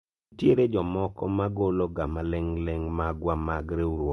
nitiere jomokoma golo ga maling'ling ' magwa mag riwruok